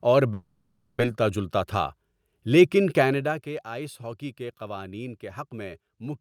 اور ملتا جلتا تھا، لیکن کینیڈا کے آئس ہاکی کے قوانین کے حق میں